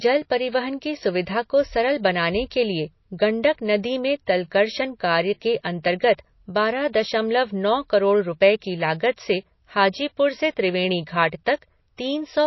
जल परिवहन की सुविधा को सरल बनाने के लिए गंडक नदी में तलकर्षण कार्य के अंतर्गत बारह दशमलव नौ करोड़ रुपये की लागत से हाजीपुर से त्रिवेणी घाट तक तीन सौ